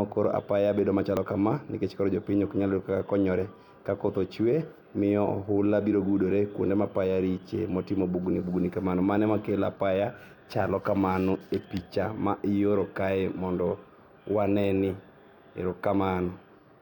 koro apaya bedo machalo kama nikech koro jopiny oknyal yudo kaka konyore kakoth ochue miyo ohula biro gudore kuonde mapaya riche motimo bugni bugni kamano mano makelo apaya chalo kamano e picha maioro kae mondo waneni. Erokamano.